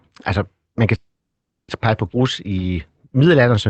altså, man kan pege på Kiev-Rus i middelalderen